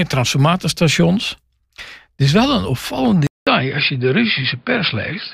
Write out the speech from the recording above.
transformatorstations. Het is wel een opvallend detail als je de Russische pers leest.